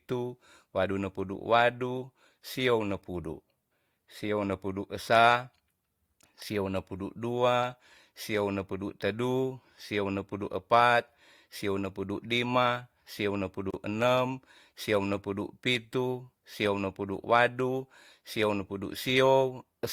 pitu, wadu ne pudu wadu, siow ne pudu. siow ne pudu esa, siow ne pudu dua, siow ne pudu tedu, siow ne pudu epat, siow ne pudu lima, siow ne pudu enem, siow ne pudu pitu, siow ne wadu, siow ne pudu siow,